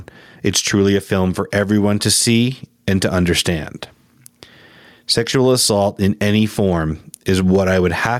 it's truly a film for everyone to see and to understand. Sexual assault in any form is what I would have